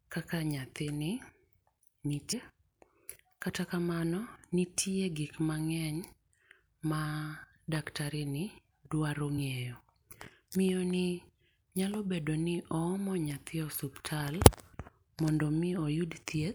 kaka naythini nitie. Kata kamano nitie gik ma ngeny ma daktari ni dwaro ng'eyo. Miyo ni nyalo bedo ni oomo nyathi e osiptal mondo mi oyud thieth,